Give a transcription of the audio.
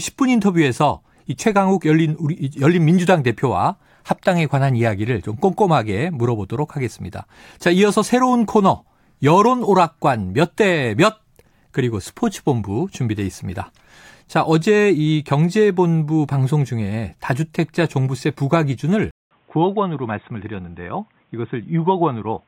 10분 인터뷰에서 이 최강욱 열린, 우리, 열린민주당 대표와 합당에 관한 이야기를 좀 꼼꼼하게 물어보도록 하겠습니다. 자, 이어서 새로운 코너, 여론 오락관 몇 대 몇, 그리고 스포츠본부 준비되어 있습니다. 자, 어제 이 경제본부 방송 중에 다주택자 종부세 부과 기준을 9억 원으로 말씀을 드렸는데요. 이것을 6억 원으로